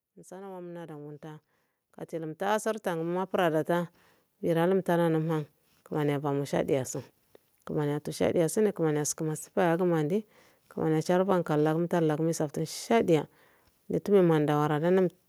katuhumtaa sartu hada unna fura dumta kumani abamo shadeyaso kumani ato shadesone kumani asko masi fayagma nde kumani asharban kala gum tallagun musaftun shadiya mutumin manda wara dunnum